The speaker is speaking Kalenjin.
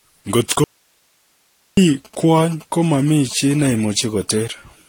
Kotkogilji kii kwony, ko momii chi neimuchi koteer.